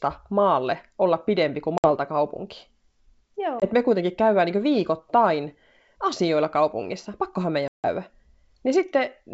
maalle olla pidempi kuin maalta kaupunki. Joo. Et me kuitenkin käydään niin viikoittain asioilla kaupungissa. Pakkohan meidän käydä. Niin sitten